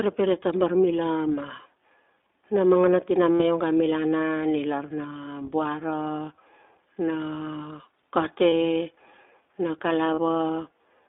pere pere tambar mila mena nangana tinama ionge mila anan, ilar na buara na kate, nakalava